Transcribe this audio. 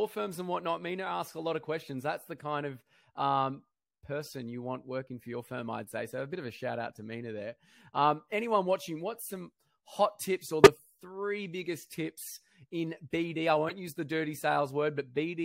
firms and whatnot. Mina asks a lot of questions. That's the kind of um, person you want working for your firm, I'd say. So a bit of a shout out to Mina there. Um, anyone watching, what's some hot tips or the three biggest tips in BD? I won't use the dirty sales word, but BD